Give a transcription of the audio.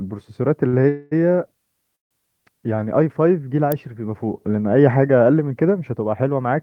البروسيسورات اللي هي يعني اي 5 جيل عاشر فيما فوق لان اي حاجة اقل من كده مش هتبقى حلوة معاك